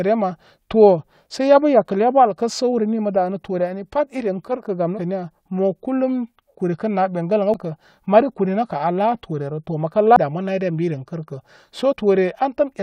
ryə ma. To, sə yabo yakəl yabə al kə sə rə, nii mə danə toore ani pat i ren kərkə gam nə' kə' niya? Mo kulum kuri kə naa peŋgəleŋa zakə. Mari kuri nə kə aa laa toore rə, to mə da'a' man nayryə an bə i ren kərkə. Sə toore, antəm